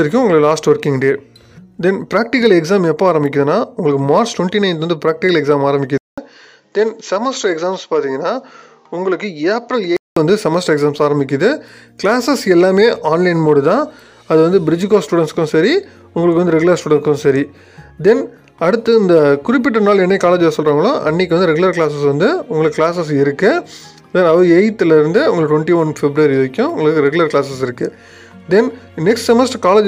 வரைக்கும் உங்களுக்கு last working day then practical exam எப்போ ஆரம்பிக்குதுன்னா உங்களுக்கு மார்ச் டுவெண்ட்டி நைன்த் வந்து ப்ராக்டிக்கல் எக்ஸாம் ஆரம்பிக்குது தென் செமஸ்டர் எக்ஸாம்ஸ் பார்த்தீங்கன்னா உங்களுக்கு ஏப்ரல் எயித் வந்து செமஸ்டர் எக்ஸாம்ஸ் ஆரம்பிக்குது கிளாஸஸ் எல்லாமே ஆன்லைன் மோடு தான் அது வந்து பிரிட்ஜிகோ ஸ்டூடெண்ட்ஸ்க்கும் சரி உங்களுக்கு வந்து ரெகுலர் ஸ்டூடெண்ட்ஸ்க்கும் சரி தென் அடுத்து இந்த குறிப்பிட்ட நாள் என்ன காலேஜில் சொல்கிறாங்களோ அன்றைக்கி வந்து ரெகுலர் கிளாஸஸ் வந்து உங்களுக்கு கிளாஸஸ் இருக்குது தென் அது எயித்துலேருந்து உங்களுக்கு டுவெண்ட்டி ஒன் ஃபிப்ரவரி வரைக்கும் உங்களுக்கு ரெகுலர் கிளாஸஸ் இருக்குது தென் நெக்ஸ்ட் செமஸ்டர் காலேஜ்